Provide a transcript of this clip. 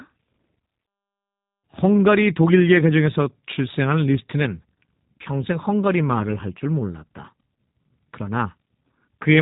헝가리 독일계 가정에서 출생한 리스트는 평생 헝가리 말을 할 줄 몰랐다. 그러나 그의